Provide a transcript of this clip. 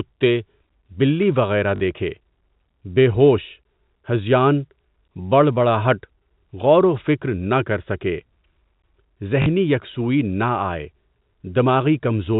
کتے، بلی وغیرہ دیکھے، بیہوش، ہذیان، بڑبڑاہٹ، غور و فکر نہ کر سکے، ذہنی یکسوئی نہ آئے، دماغی کمزوری،